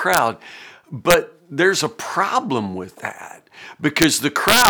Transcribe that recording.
crowd. But there's a problem with that because the crowd